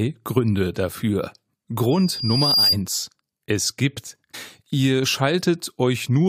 Gründe dafür. Grund Nummer 1. Es gibt Ihr schaltet euch nur